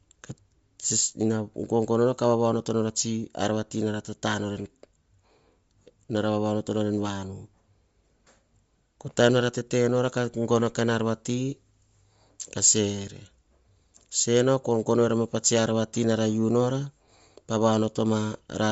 gogonora ka vav onoto tsi ar vati. nara nava onoto nora en vanu. Ko taim nara tete nora ka gono a kain ar vati. Senao kor gonoer ma pa tsiar nara u nora. Pa va onot